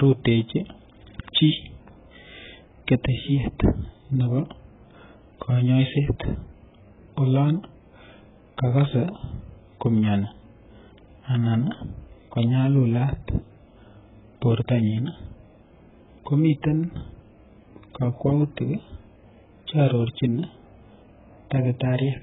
korutechi chii ketesiet nepo konyoiset olon kakasei komioni anan konyalulat bortanyin ko miten kakwautik chearorchin dakitariek